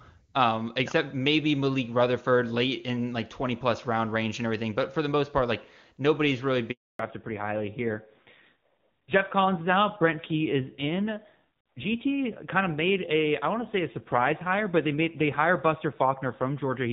Um, except maybe Malik Rutherford late in like 20 plus round range and everything. But for the most part, like nobody's really being drafted pretty highly here. Geoff Collins is out. Brent Key is in. GT kind of made a I want to say a surprise hire, but they made they hire Buster Faulkner from Georgia. He